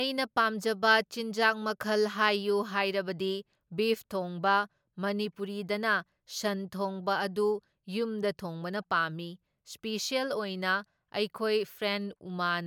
ꯑꯩꯅ ꯄꯥꯝꯖꯕ ꯆꯤꯟꯖꯥꯛ ꯃꯈꯜ ꯍꯥꯏꯌꯨ ꯍꯥꯏꯔꯕꯗꯤ ꯕꯤꯐ ꯊꯣꯡꯕ ꯃꯅꯤꯄꯨꯔꯤꯗꯅ ꯁꯟ ꯊꯣꯡꯕ ꯑꯗꯨ ꯌꯨꯝꯗ ꯊꯣꯡꯕꯅ ꯄꯥꯝꯃꯤ, ꯁ꯭ꯄꯤꯁꯦꯜ ꯑꯣꯏꯅ ꯑꯩꯈꯣꯏ ꯐ꯭ꯔꯦꯟ ꯎꯃꯥꯅ